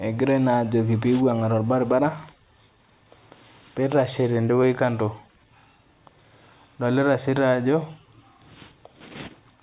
egirai naajoki peiwuang'a tolbaribara peitashe tende wuei  kando. Adolita sii taajo